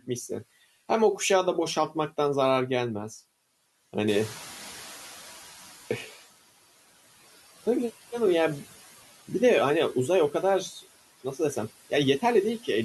keşfetmişsin. Hem o kuşağı da boşaltmaktan zarar gelmez. Hani tabii canım ya bir de hani uzay o kadar nasıl desem ya yeterli değil ki